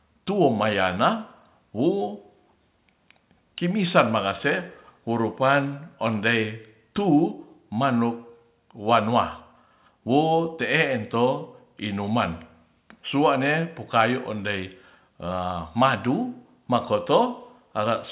tuwoma'yana wu kimisan makase wurupan ondey tu'manuk wanuahwo te'en to unuman suwa'ne pukayu ondei a madu makoto are